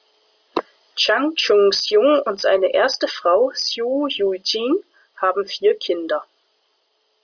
Chang Chun-hsiung und seine erste Frau Hsu Jui-ying haben vier Kinder.